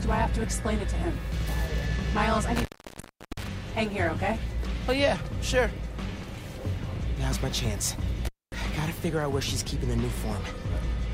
do I have to explain it to him? Miles, I Hang here, okay? Oh yeah, sure. Now's my chance. I gotta figure out where she's keeping the Nuform.